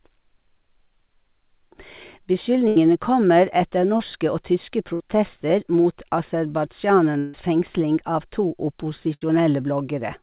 Beskyldningene kommer etter norske og tyske protester mot aserbajdsjanernes fengsling av to opposisjonelle bloggere.